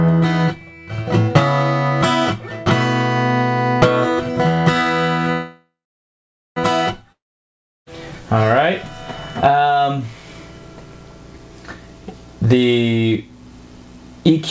The EQ